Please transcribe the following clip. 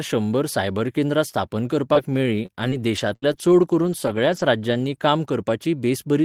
शंबर सायबर केंद्रां स्थापन करपाक मेळ्ळीं आनी देशांतल्या चड करून सगळ्याच राज्यांनी काम करपाची बेस बरी